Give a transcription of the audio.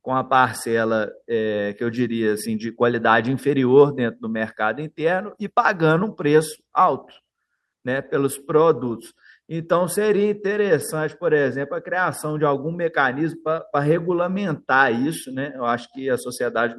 com a parcela é, que eu diria assim de qualidade inferior dentro do mercado interno e pagando um preço alto, né, pelos produtos. Então seria interessante, por exemplo, a criação de algum mecanismo para regulamentar isso, né? Eu acho que a sociedade